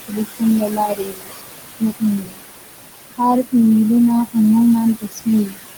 تلیفون له لارې وي، نه ایمیل. کار ایمیلونه عموماً رسمي وي،